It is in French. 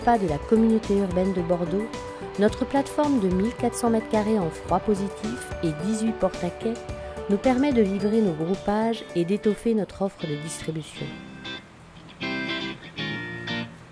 pas de la communauté urbaine de Bordeaux, notre plateforme de 1400 m2 en froid positif et 18 portes à quai nous permet de livrer nos groupages et d'étoffer notre offre de distribution.